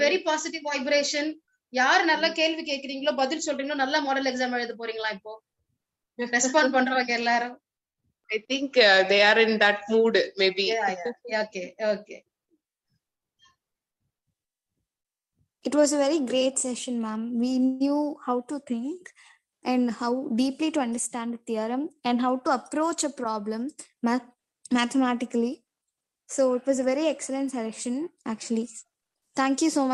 Very positive vibration யார் நல்ல கேள்வி கேக்குறீங்களோ பதில் சொல்றீங்களோ நல்ல மாடல் எக்ஸாம் எழுத போறீங்களா இப்போ ரெஸ்பாண்ட் பண்றவங்க எல்லாரும் I think uh, they are in that mood, maybe. Yeah, yeah. Okay, okay. It was a very great session, ma'am. We knew how to think and how deeply to understand the theorem and how to approach a problem math- mathematically. So it was a very excellent session. actually. Thank you so